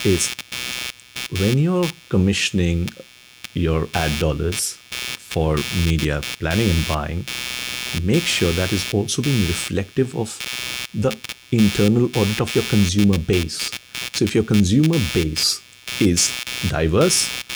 is when you're commissioning your ad dollars, for media planning and buying, make sure that is also being reflective of the internal audit of your consumer base. So if your consumer base is diverse,